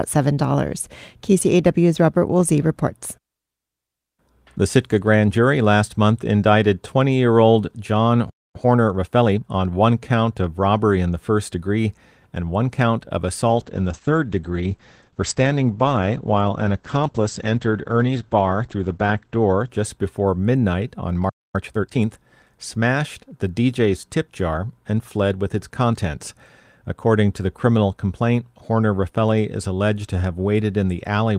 $7. KCAW's Robert Woolsey reports. The Sitka grand jury last month indicted 20 year old John Horner Raffelli on one count of robbery in the first degree and one count of assault in the third degree for standing by while an accomplice entered Ernie's bar through the back door just before midnight on March 13th, smashed the DJ's tip jar, and fled with its contents. According to the criminal complaint, Horner Raffelli is alleged to have waited in the alley